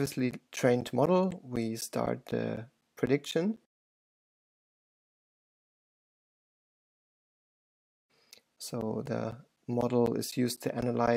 previously trained model, we start the prediction. So the model is used to analyze